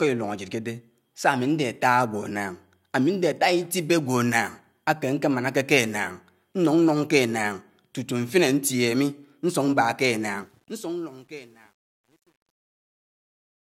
ítùñ ájíd kédé sá ámì ñdé áttá ágwò ánááñ. Ámìñdé àttà ítìbé ágwò ánááñ áñké ñkémánáké ké ánààñ, nùñ ñnùñ ké ànààñ tùtù mfìn àntiéñé mí ñsùk mbà ké ànàáñ, ñsùk ñuìn kè ànààñ àyésin ámi ñdé áttááá ágwò